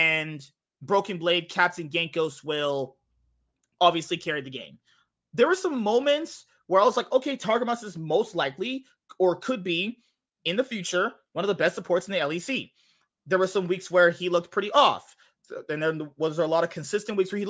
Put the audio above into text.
and Broken Blade, Caps, and Jankos will obviously carry the game. There were some moments where I was like, okay, Targamas is most likely or could be in the future one of the best supports in the LEC. There were some weeks where he looked pretty off and then was there a lot of consistent weeks where he